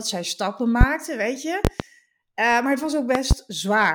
zij stappen maakten, weet je. maar het was ook best zwaar